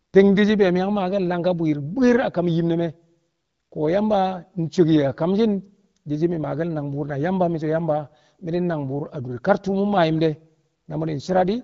ti̱ng di̱ shi̱ be mi̱ yang maake̱l langka bwi̱i̱r bwi̱i̱r a kam ne̱ yim ne̱ me̱ ko̱ Yamba ncek ye̱ a kamshi̱n di̱ shi̱ mi̱ maake̱l nangbu̱u̱r na Yamba mi̱ so̱ Yamba mi̱ nangbu̱u̱r a dure kar tu̱u̱ mu̱ mmaa yu̱m de̱ na mu̱ di̱ shi̱ra di̱.